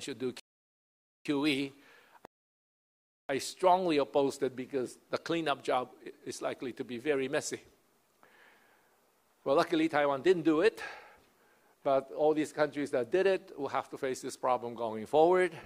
should do QE, I strongly opposed it because the cleanup job is likely to be very messy. Well, luckily, Taiwan didn't do it, but all these countries that did it will have to face this problem going forward.